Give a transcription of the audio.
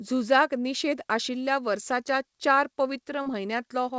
झुजाक निषेध आशिल्ल्या वर्साच्या चार पवित्र म्हयन्यांतलो हो